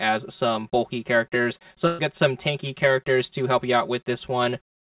as some bulky characters. So get some tanky characters to help you out with this one.